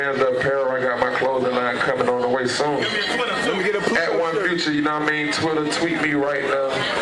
Bandz the apparel. I got my clothing line coming on the way soon. Let me get a Pluto At one shirt. future, you know what I mean? Twitter, tweet me right now.